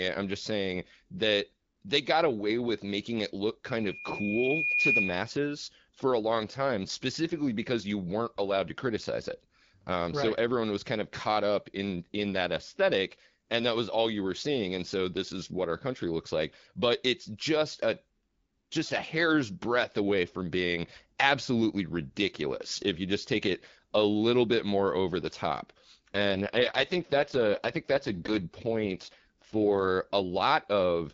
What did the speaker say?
it, I'm just saying that they got away with making it look kind of cool to the masses for a long time, specifically because you weren't allowed to criticize it. Um, right. So everyone was kind of caught up in in that aesthetic, and that was all you were seeing. And so this is what our country looks like. But it's just a just a hair's breadth away from being absolutely ridiculous if you just take it a little bit more over the top. And I, I think that's a I think that's a good point for a lot of